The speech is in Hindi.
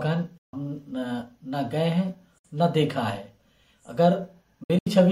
मकान हम ना गए हैं ना देखा है अगर मेरी छवि